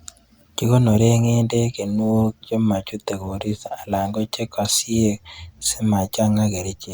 Kikonoren ng'endek kinuok chemochute koristo alan ko chokosiek simachang'a kerichek.